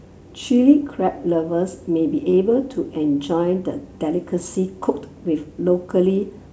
Chilli Crab lovers may be able to enjoy the delicacy cooked with locally